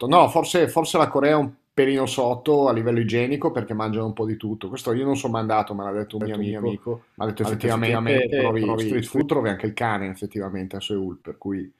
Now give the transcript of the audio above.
No, forse, forse la Corea è un pelino sotto a livello igienico perché mangiano un po' di tutto. Questo io non sono mandato, me l'ha detto un mio amico, mi ha detto effettivamente trovi street food, trovi anche il cane effettivamente a Seoul, per cui...